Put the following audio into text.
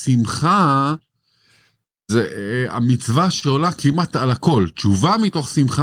ששמחה זה אה, המצווה שעולה כמעט על הכל. תשובה מתוך שמחה